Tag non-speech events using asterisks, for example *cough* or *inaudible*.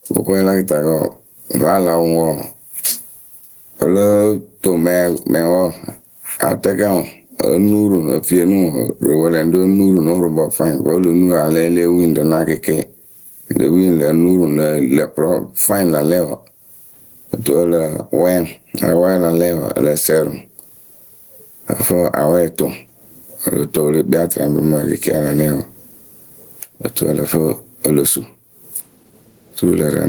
Kʊkɔɛ la kɨtakǝ wǝǝ vǝ́ a la wʊʊ ŋwǝ wǝǝ, ǝ lǝǝ toŋ mɛɛ mɛɛwǝ a tɛkɛ ŋwǝ o nuuru e fieni ŋwǝ rɨ wɛlɛŋrǝ we o nuuru no wɨrookpǝ fwanyɩ wǝ́ o lo nuuru a la lɛ e lée wii ŋwɨ rɨ naawǝ kɩɩkɩ. Le wi ŋwǝ lo nuuru lǝ lǝ *hesitation* fwanyɩ la lɛ wǝǝ oturu a la wɛɛ ŋwɨ a la wɛɛ a la lɛ wǝǝ ǝ lǝ sǝǝrǝ ŋwɨ. Ǝ fɨ a wɛɛ o toŋ o lo toŋ e le kpii atɨraŋpǝ mɨ ǝyǝ kɩɩkɩ a la lɛ wǝǝ. Oturu ǝ lǝ fɨ o lo suu oturu wɨ lǝ